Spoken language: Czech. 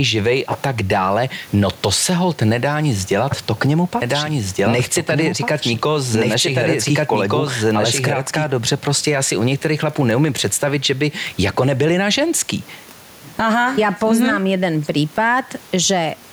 živej a tak dále, no to se hold nedá nic dělat, to k němu patří. Nechci tady říkat niko z našich hereckých kolegů, ale zkrátka dobře, prostě já si u některých chlapů neumím představit, že by jako nebyli na ženský. Aha. Já poznám mm-hmm. jeden případ, že